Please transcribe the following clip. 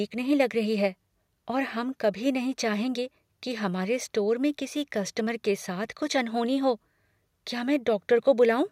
ठीक नहीं लग रही है और हम कभी नहीं चाहेंगे कि हमारे स्टोर में किसी कस्टमर के साथ कुछ अनहोनी हो। क्या मैं डॉक्टर को बुलाऊँ?